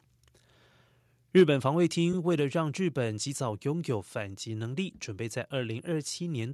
日本防卫厅为了让日本及早拥有反击能力，准备在二零二七年